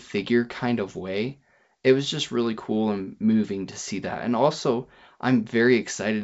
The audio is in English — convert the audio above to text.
figure kind of way it was just really cool and moving to see that and also i'm very excited